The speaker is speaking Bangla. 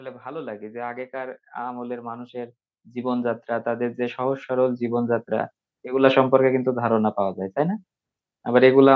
ভালো লাগে যে আগেকার আমলের মানুষের জীবনযাত্রা তাদের যে সহজ সরল জীবনযাত্রা এগুলা সম্পর্কে কিন্তু ধারণা পাওয়া যায় তাই না আবার এগুলা